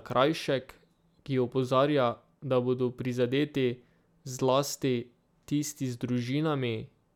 Zakrajšek, ki opozarja, da bodo prizadeti zlasti tisti z družinami,